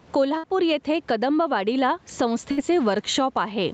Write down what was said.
कोल्हापूर येथे कदंबवाडीला संस्थेचे वर्कशॉप आहे.